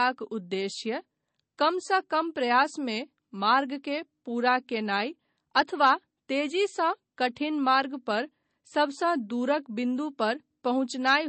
उद्देश्य कमसँ कम प्रयासमे मार्गके पूरा कयनाय अथवा तेजीसँ कठिन मार्गपर सबसँ दूरक बिन्दुपर पहुँचनाय